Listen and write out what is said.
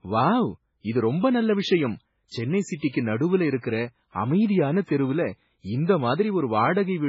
Wow! இது ரொம்ப நல்ல விஷயம், சென்னை சிட்டிக்கு நடுவுல இருக்குற அமைதியான தெருவுல இந்த மாதிரி ஒரு வாடகை